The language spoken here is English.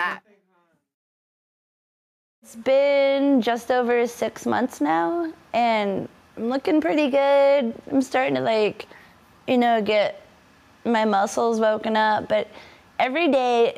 that. It's been just over six months now, and I'm looking pretty good. I'm starting to, like, you know, get my muscles woken up, but every day